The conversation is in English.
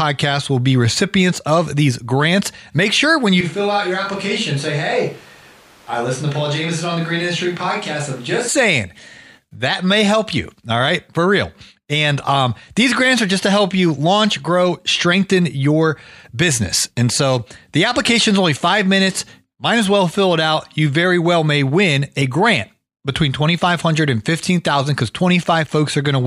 Podcast will be recipients of these grants. Make sure when you fill out your application, say, hey, I listened to Paul Jameson on the Green Industry Podcast. I'm just saying that may help you. All right, for real. And um, these grants are just to help you launch, grow, strengthen your business. And so the application is only five minutes. Might as well fill it out. You very well may win a grant between 2,500 and 15,000 because 25 folks are going to